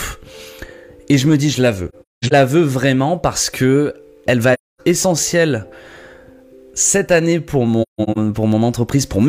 Et je me dis, je la veux. Je la veux vraiment parce que elle va essentielle cette année pour mon, pour mon entreprise, pour